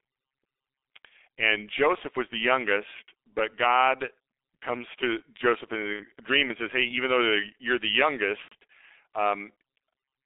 And Joseph was the youngest, but God comes to Joseph in a dream and says, Hey, even though you're the youngest, um,